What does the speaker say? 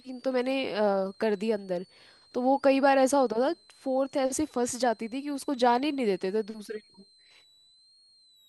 तीन तो मैंने अ, कर दी अंदर तो वो कई बार ऐसा होता था फोर्थ ऐसे फंस जाती थी कि उसको जाने ही नहीं देते थे दूसरे लोग